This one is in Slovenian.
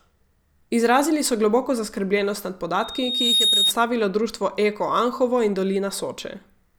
Izrazili so globoko zaskrbljenost nad podatki, ki jih je predstavilo Društvo Eko Anhovo in dolina Soče.